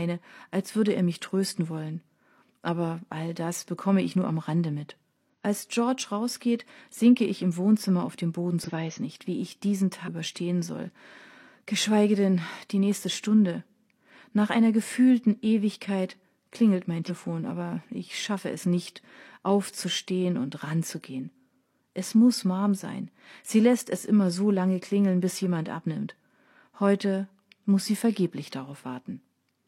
als würde er mich trösten wollen. Aber all das bekomme ich nur am Rande mit. Als George rausgeht, sinke ich im Wohnzimmer auf dem Boden weiß nicht, wie ich diesen Tag überstehen soll, geschweige denn die nächste Stunde. Nach einer gefühlten Ewigkeit klingelt mein Telefon, aber ich schaffe es nicht, aufzustehen und ranzugehen. Es muss Mom sein. Sie lässt es immer so lange klingeln, bis jemand abnimmt. Heute muss sie vergeblich darauf warten.